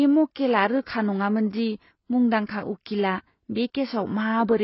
मक्केलआ रोखा नङामोन दि मुंदांखा उखिलआ बे केसाव माबोरै